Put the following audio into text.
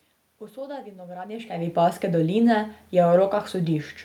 Usoda vinogradniške Vipavske doline je v rokah sodišč...